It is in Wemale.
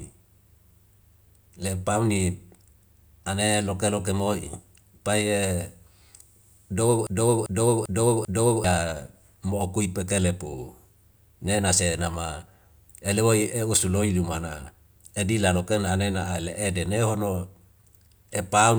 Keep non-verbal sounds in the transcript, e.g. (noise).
le pauni ane loke lokemoi pai (hesitation) do mo kui tapele pu ne na senama e'loi usu loi lumana edila lok en ane na ai le'e ne hono epauni,